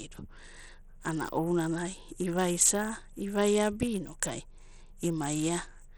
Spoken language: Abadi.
ivaisa, ivaiabia inokai imai ia